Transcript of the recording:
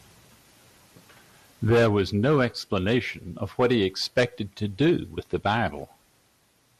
There was no explanation of what he expected to do with the Bible.